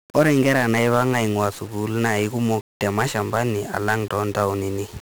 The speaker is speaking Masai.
Ore nkera naipang' ainguaa sukuul naa keikumok te mashambani alang toontaonini.